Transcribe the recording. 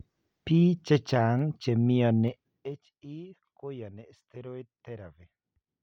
Pi chechang che mioni HE koyani steroid therapy.